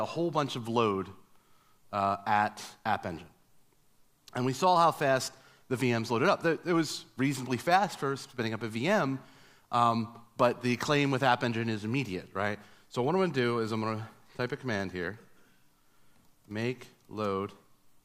a whole bunch of load uh, at App Engine. And we saw how fast the VMs loaded up. It was reasonably fast for spinning up a VM, um, but the claim with App Engine is immediate, right? So what I'm going to do is I'm going to type a command here, make load